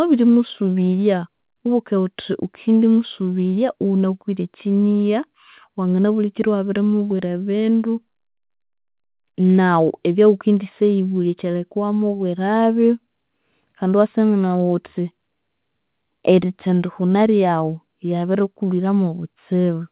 Wamabirimusubirya, ghubuke ghuthi ghukendimusubirya ighunakwire ekyinigha, wanginabulikira iwamabirimubwira ebindu, naghu ebyaghukendisyayibulya ekyaleka iwamubwirabyu kandi iwasangana ghuthi erithendihuna lyaghu lyabirikulhwiramu obutsibu.